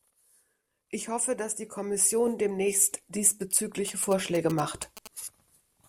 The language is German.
Ich hoffe, dass die Kommission demnächst diesbezügliche Vorschläge macht.